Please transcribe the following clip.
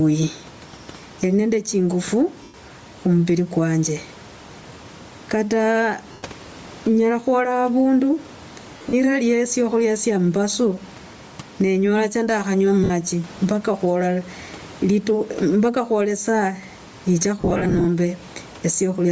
Ali nende chingufu khu mumbiri kwanje kata nyela khwala avundu nelatire syakhula sya mombasa nenyola ndakhanywa matsi mpaka khualala mpaka khuola esaa yicha khuola nombe syakhola